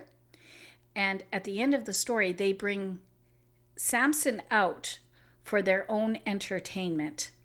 and at the end of the story they bring samson out for their own entertainment